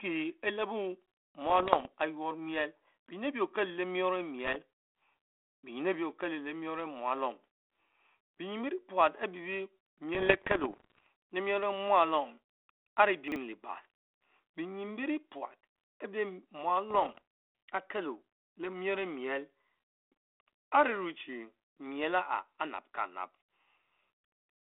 kie elebor mualom ayuor miel; bemjon ebie okelo le mior ehh miel, bengin ebie okelo le mior enh mualom; beyin be prat ebie miel akelo le mior emuatan ane biem lebal benyin berie puat ebie mualom akelo Lemior ehh miel arée ruch chie miel aha anabkanab,